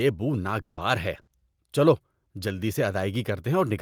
بو ناگوار ہے۔ چلو جلدی سے ادائیگی کرتے ہیں اور